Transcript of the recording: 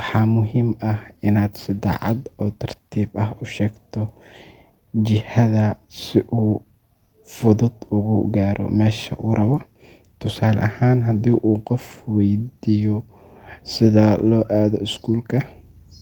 waxaa muhiim ah inaad si cad oo tartiib ah u sheegto jihada si uu si fudud ugu gaaro meesha uu rabo. Tusaale ahaan, haddii uu qof weydiiyo sida loo aado iskuulka